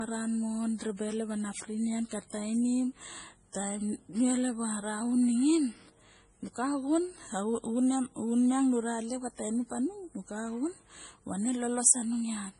maran mon dirabe ilep na fri nian mon ka tainim taim nilep ra un ningin nu ka xun mo vane lolos sanung yat